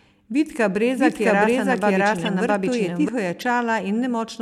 Vitka breza, ki je rasla na babičinem vrtu, je tiho ječala in nemočno